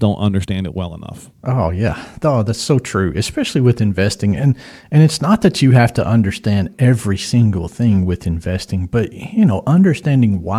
don't understand it well enough." Oh yeah, oh that's so true, especially with investing, and and it's not that you have to understand every single thing with investing, but you know, understanding